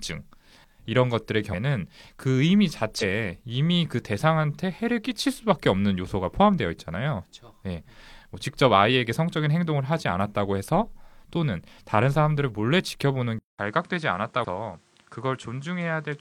이런 것들의 경우에는 그 의미 자체에 이미 그 대상한테 해를 끼칠 수밖에 없는 요소가 포함되어 있잖아요. 그렇죠. 예. 뭐 직접 아이에게 성적인 행동을 하지 않았다고 해서 또는 다른 사람들을 몰래 지켜보는 게 발각되지 않았다고 해서 그걸 존중해야 될